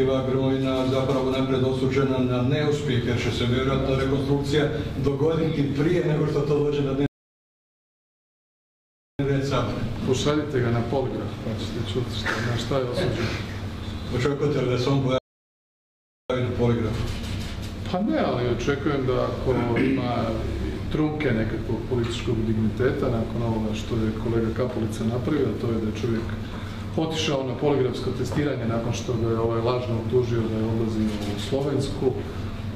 grobina zapravo najpred osuđena na neuspjeh, jer će se vjerojatno rekonstrukcija dogoditi prije nego što to dođe na dnevni red sabre? Pošaljite ga na poligraf, pa ćete čuti na šta je osuđen. Očekujete li da se on pojavi na poligrafu? Pa ne, ali očekujem da ako ima trunke nekakvog političkog digniteta nakon ovoga što je kolega Kapolica napravio, to je da je čovjek otišao na poligrafsko testiranje nakon što ga je ovaj lažno optužio da je odlazio u Slovensku,